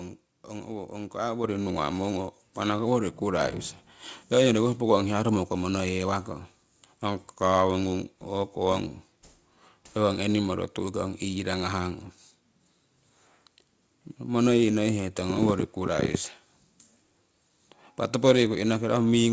ong owori nugnamong impa anako owori kuraisa roki ong yori koh pokong hiya romoko monoyewakong ong cow ngung o'ko ngung roki ong animoro tu'ki ong iragha ngung. Mono yii nohihetong ong oworii kuriasa impa topo rikuu inakiro ho mii